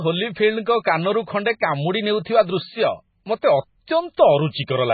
ହୋଲିଫିଲ୍ଡଙ୍କ କାନରୁ ଖଣ୍ଡେ କାମୁଡ଼ି ନେଉଥିବା ଦୃଶ୍ୟ ମୋତେ ଅତ୍ୟନ୍ତ ଅରୁଚିକର